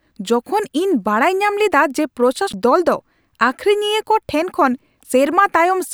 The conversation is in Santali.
ᱡᱚᱠᱷᱚᱱ ᱤᱧ ᱵᱟᱰᱟᱭ ᱧᱟᱢ ᱞᱮᱫᱟ ᱡᱮ ᱯᱨᱚᱥᱟᱥᱚᱱᱤᱠ ᱫᱚᱞ ᱫᱚ ᱟᱹᱠᱷᱨᱤᱧᱤᱭᱟᱹ ᱠᱚ ᱴᱷᱮᱱ ᱠᱷᱚᱱ ᱥᱮᱨᱢᱟ ᱛᱟᱭᱚᱢ